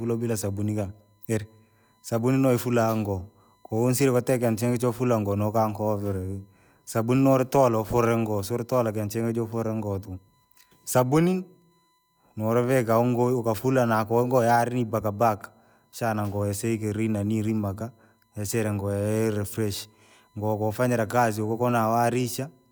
ifula bila sabuni jani, ili sabuni noifula ngoo, koo nsile vate chomfula nokonkaavolei. Sabuni nolitola ufule ngoo siulitola kintu chingi jufula ngoo tuku. Sabuni, noloveka ungoo ukafula nakogoyali mpaka baki. shana ngoe sikili nanii limaka, isile ngoo ili freshi. Ngoo koofanyira kazi ukukonawalisha,